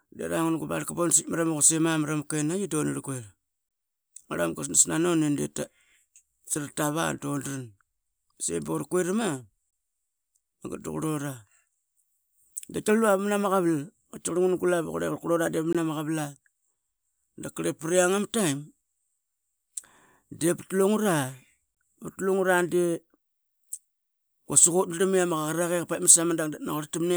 da qrlora da karl lua mnama qawala. Daqrle priang ama taim dapat lungra ma taim de quasik utdram, ama aqaqara qaie i qa paitkmat sama dang nap naqua tamne